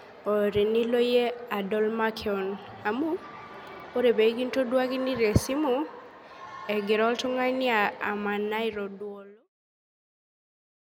otenilo iyie adol makewon amu ore pekintoduakini tesimu egira oltung'ani amanaa aitodolu naa